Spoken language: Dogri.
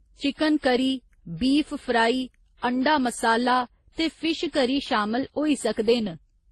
चिकन करी, बीफ फ्राई, अंडा मसाला ते फिश करी शामल होई सकदे न।